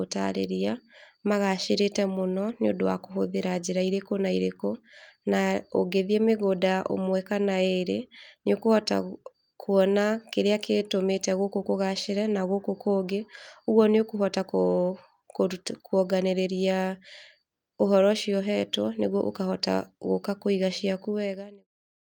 gũgũtarĩria, magacĩrĩte mũno nĩ ũndũ wa kũhũthĩra njĩra irĩkũ na irĩkũ, na ũngĩthiĩ mũgũnda ũmwe kana ĩrĩ, nĩ ũkũhota kuona kĩrĩa gĩtũmĩte gũkũ kũgacĩre na gũkũ kũngĩ, ũguo nĩ ũkũhota kwonganĩrĩria ũhoro ũcio ũhetwo nĩguo ũkahota gũka kũiga ciaku wega, nĩguo ũhote